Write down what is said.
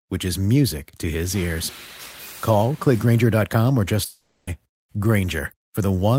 which is music to his ears. Call, clickgrainger.com, or just Granger, for the ones